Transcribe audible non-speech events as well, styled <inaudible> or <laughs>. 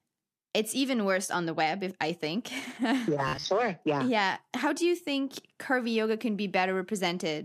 it's even worse on the web, if I think. <laughs> yeah, sure. Yeah. Yeah. How do you think curvy yoga can be better represented